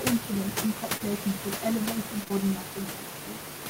incidence in populations with elevated body mass indexes.